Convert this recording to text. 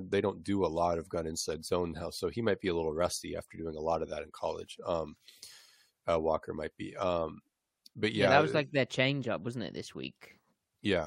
they don't do a lot of gun inside zone now, so he might be a little rusty after doing a lot of that in college. Um, uh, Walker might be, um, but yeah, yeah, that was like their change up, wasn't it? This week, yeah,